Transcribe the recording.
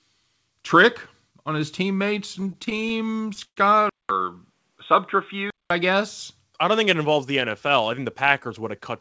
trick on his teammates and team, Scott, or subterfuge, I guess? I don't think it involves the NFL. I think the Packers would have cut